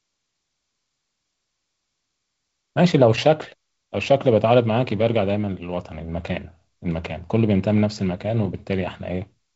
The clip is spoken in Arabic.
ماشي لو الشكل لو الشكل بيتعارض معاك يبقى ارجع دايما للوطن المكان المكان كله بينتمي لنفس المكان وبالتالي احنا ايه